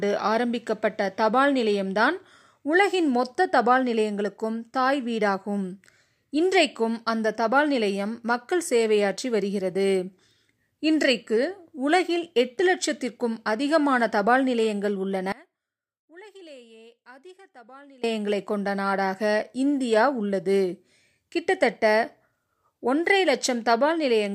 ஆண்டு ஆரம்பிக்கப்பட்ட தபால் நிலையம்தான் உலகின் மொத்த தபால் நிலையங்களுக்கும் தாய் வீடாகும் இன்றைக்கும் அந்த தபால் நிலையம் மக்கள் சேவையாற்றி வருகிறது இன்றைக்கு உலகில் எட்டு லட்சத்திற்கும் அதிகமான தபால் நிலையங்கள் உள்ளன உலகிலேயே அதிக தபால் நிலையங்களை கொண்ட நாடாக இந்தியா உள்ளது கிட்டத்தட்ட ஒன்றரை லட்சம் தபால் நிலையங்கள்